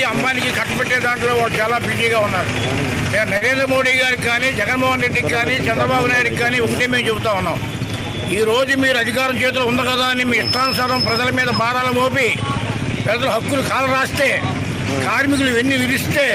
అమ్మానికి కట్టబెట్టే దాంట్లో వాళ్ళు చాలా బిజీగా ఉన్నారు నరేంద్ర మోడీ గారికి కానీ జగన్మోహన్ రెడ్డికి కానీ చంద్రబాబు నాయుడుకి కానీ ఒకటే మేము చెబుతా ఉన్నాం ఈరోజు మీరు అధికారం చేతిలో ఉంది కదా అని మీ ఇష్టానుసారం ప్రజల మీద భారాలు మోపి ప్రజల హక్కులు కాలు రాస్తే కార్మికులు ఇవన్నీ విధిస్తే